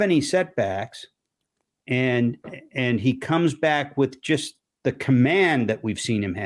any setbacks and, and he comes back with just the command that we've seen him